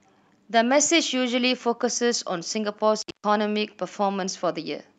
the message usually focuses on Singapore's economic performance for the year